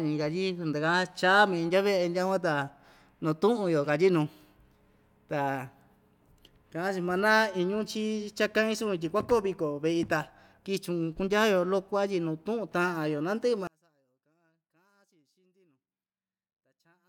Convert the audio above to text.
katyi ndɨka'an chaa mai ndya ve'e ndyakuan ta natu'un‑yo katyi nu ta ka'an‑chi manaa iñu chii cha‑ka'in chiun tyi kuakoo viko ve'i ta kichun kundya‑yo lo'o ku'va tyi nutu'un ta'an‑yo nandɨ'ɨ ma sa'a‑yo ka'an ka'an‑chi chii‑ndi nu ta cha'an‑ndi